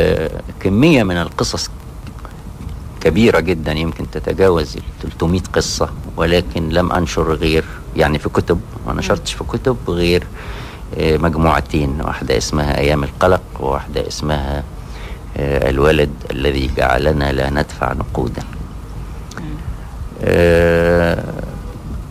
كمية من القصص كبيرة جدا يمكن تتجاوز 300 قصة ولكن لم أنشر غير يعني في كتب ما نشرتش في كتب غير آه مجموعتين واحدة اسمها أيام القلق وواحدة اسمها آه، الولد الذي جعلنا لا ندفع نقودا آه،